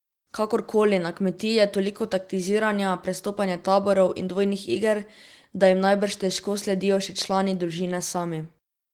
Kakorkoli, na Kmetiji je toliko taktiziranja, prestopanja taborov in dvojnih iger, da jim najbrž težko sledijo še člani družine sami.